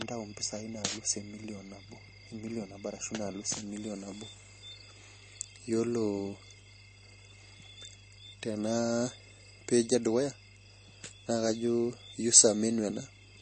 tenintau impisai emilion nabo ashu nalus emilion nabo . Yiolo tenapage edukuya naa kajo user menu